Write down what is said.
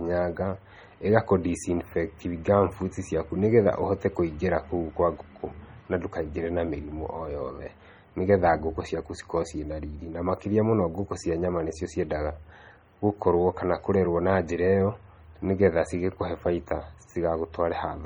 ũrakinyanga ĩgakũ disinfect ngamubuti ciaku, nĩgetha ũhote kũingĩra kũu kwa ngũkũ na ndũkaingĩre na mĩrimũ o yothe, nĩgetha ngũkũ ciaku cikorwo ciĩna riri. Na makĩria mũno ngũkũ cia nyama nĩcio ciendaga gũkorwo kana kũrerwo na njĩra ĩyo nĩgetha cigĩkũhe bainda citigagũtware hathara.